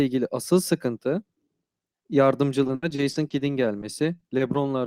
ilgili asıl sıkıntı yardımcılığına Jason Kidd'in gelmesi. LeBron'la